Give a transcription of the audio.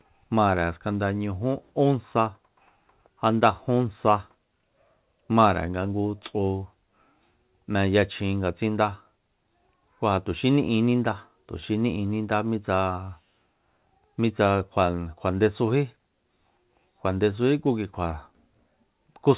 mare skanda ñujú ún sa janda jun sa mare nga ngu tsu m'e yachjin nga tsindá ku ja tuxí ni'i ninda- tuxi ni'i nonda mitsa- mitsa kjua. kjuandesújí kjuandesújí ku ki kjua